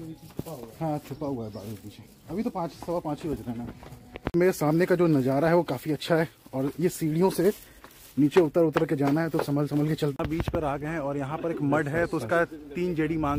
छुपा हुआ है हाँ छुपा हुआ है बादल पीछे अभी तो पाँच सवा पाँच ही बज रहे हैं मेरे सामने का जो नज़ारा है वो काफ़ी अच्छा है और ये सीढ़ियों से नीचे उतर उतर के जाना है तो संभल संभल के चलता बीच पर आ गए हैं और यहाँ पर एक मड है तो उसका तीन जेडी मांग